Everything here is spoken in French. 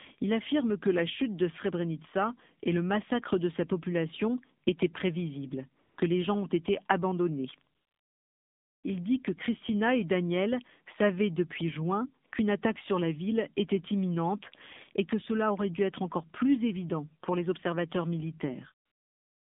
il affirme que la chute de Srebrenica et le massacre de sa population étaient prévisibles, que les gens ont été abandonnés. Il dit que Christina et Daniel savaient depuis juin qu'une attaque sur la ville était imminente et que cela aurait dû être encore plus évident pour les observateurs militaires.